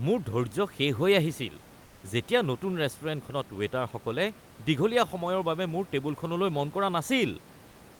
মোৰ ধৈৰ্য্য শেষ হৈ আহিছিল যেতিয়া নতুন ৰেষ্টুৰেণ্টখনত ৱেটাৰসকলে দীঘলীয়া সময়ৰ বাবে মোৰ টেবুলখনলৈ মন কৰা নাছিল।